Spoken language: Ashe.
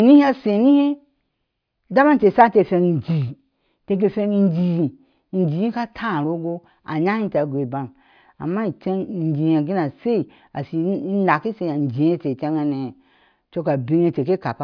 sheni aseni ne dama inte asha ke feŋ injii tea ke fe? Injii katáá urogo a hm inteh a gɔɔ ibin, amma eceŋ injiŋ aguna ashaa ashi inak a sho a jiŋ a teh icheŋ hanee cok abin etee ke kapa